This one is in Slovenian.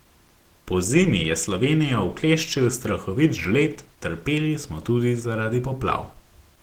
Pozimi je Slovenijo ukleščil strahovit žled, trpeli smo tudi zaradi poplav.